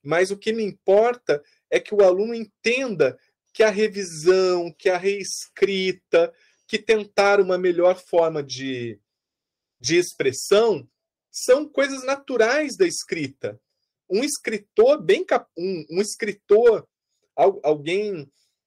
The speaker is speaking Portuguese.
mas o que me importa é que o aluno entenda que a revisão, que a reescrita, que tentar uma melhor forma de, de expressão são coisas naturais da escrita. Um escritor bem um, um escritor, alguém